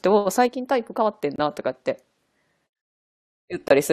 人を最近タイプ変わってんなとかって言ったりする